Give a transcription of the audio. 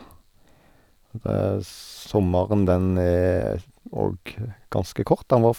og det Sommeren den er òg ganske kort, den var